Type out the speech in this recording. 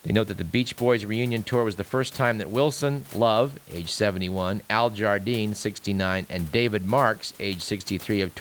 They note that the Beach Boys reunion tour was the first time that Wilson, Love, age 71, Al Jardine, 69, and David Marks, age 63, have